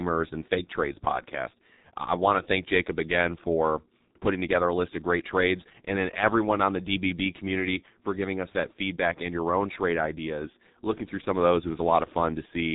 rumors and fake trades podcast. I want to thank Jacob again for putting together a list of great trades, and then everyone on the DBB community for giving us that feedback and your own trade ideas. Looking through some of those, it was a lot of fun to see